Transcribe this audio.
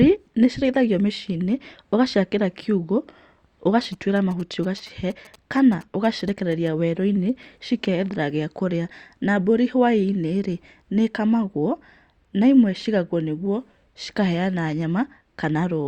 nĩ cirĩithagio mĩcii-inĩ, ũgaciakĩra kiugũ ũgacituĩra mahuti ũgacihe kana ũgacirekereria werũ-inĩ cikeethera gĩa kũrĩa. Na mbũri hwai-inĩ rĩ, nĩ ĩkamagwo na imwe ciigagwo nĩguo cikaheana nyama kana rũũa.